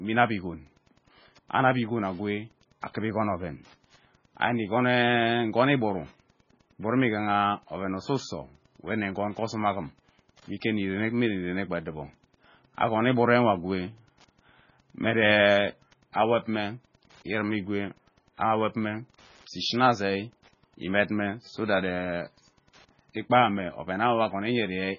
mme inab igon, anab igon agwee akava igon oven ari mmi gonee gon igburu igburu mme ighaha oven ususo we nne gon ge ozom aghum mme ike nni rene mme rene gba edubo igoni igburu uwe agwee mme ree